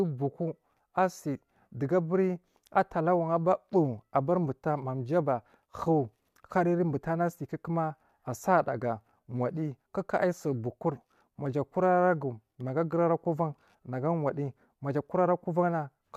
buhu asi dugi aburi atalawan ababowu abar buta mada a bahowo kariri butane asi a sarida ga wadiyyi koku ai suri bukur maja kora aragu nagu a guri arak o van nagu a wadiyyi maja kura ra kovan na